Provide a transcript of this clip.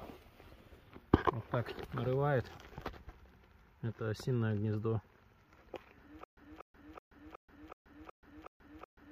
Вот так нарывает. Это осиное гнездо.